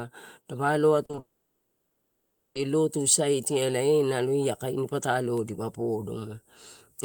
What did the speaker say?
dapa aloatorodia, kasi lotu sait e nalo io ekain pataloai dipa podo